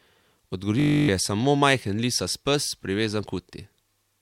Odgovoril je samo majhen lisast pes, privezan k uti.